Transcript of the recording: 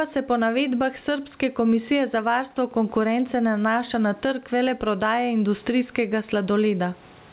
se po navedbah srbske komisije za varstvo konkurence nanaša na trg veleprodaje industrijskega sladoleda.